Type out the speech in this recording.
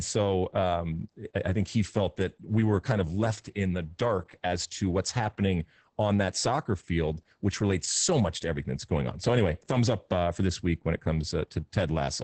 so um, I think he felt that we were kind of left in the dark as to what's happening on that soccer field, which relates so much to everything that's going on. So anyway, thumbs up uh, for this week when it comes uh, to Ted Lasso.